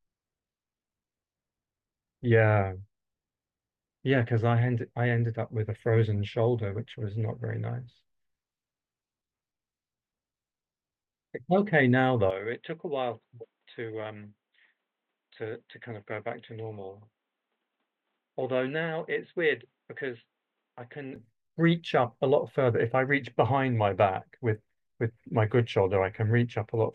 yeah, yeah. Because I ended I ended up with a frozen shoulder, which was not very nice. It's okay now, though. It took a while to um to to kind of go back to normal. Although now it's weird because I can reach up a lot further. If I reach behind my back with with my good shoulder, I can reach up a lot